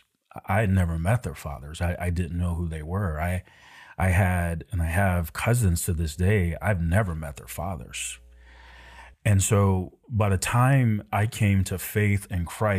I had never met their fathers. I, I didn't know who they were. I I had and I have cousins to this day. I've never met their fathers. And so by the time I came to faith in Christ